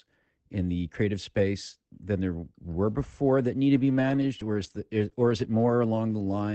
in the creative space than there were before that need to be managed, or is the is, or is it more along the lines